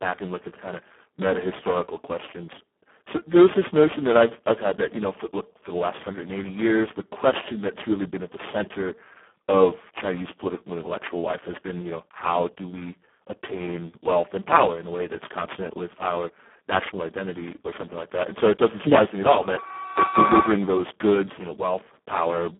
back and look at the kind of meta historical questions. So there was this notion that I've I've had that you know for look for the last 180 years, the question that's really been at the center of Chinese political and intellectual life has been you know how do we attain wealth and power in a way that's consonant with our national identity or something like that. And so it doesn't surprise yeah. me at all that that delivering those goods, you know, wealth, power,